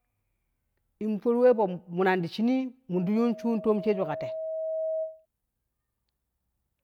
in foro wee fo menani ti shi ni in ti shanu to sheju kan tee